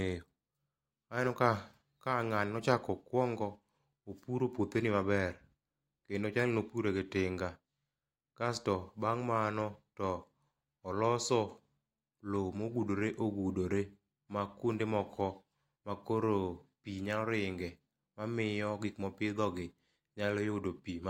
. Aneno ka ng'ani nochako okwongo opuro puotheni maber, kendo chalni opure gi tinga. Kasto bang' mano, to oloso lowo mobudore obudore ma kwonde moko, to koro pi nyalo ringe mamiyo gik mopidhogi nyalo yudo pi